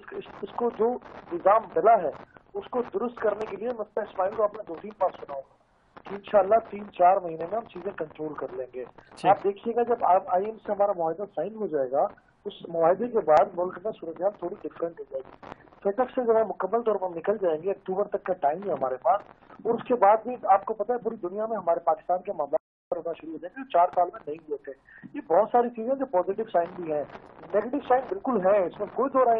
इसको, इसको जो निज़ाम मिला है उसको दुरुस्त करने के लिए मस्ता इसमाइल को अपने दो तीन पास सुनाऊंगा इन शाह तीन चार महीने में हम चीजें कंट्रोल कर लेंगे आप देखिएगा जब आई एम से हमारा माहिदा साइन हो जाएगा उस माहे के बाद मुल्क में सूरत थोड़ी डिफरेंट हो जाएगी फेटअप से जरा मुकम्मल तौर पर निकल जाएंगे अक्टूबर तक का टाइम है हमारे पास और उसके बाद भी आपको पता है पूरी दुनिया में हमारे पाकिस्तान के मामला होना शुरू हो जाएंगे जो चार साल में नहीं हुए थे ये बहुत सारी चीजें जो पॉजिटिव साइन भी है नेगेटिव साइन बिल्कुल है इसमें कोई दो राय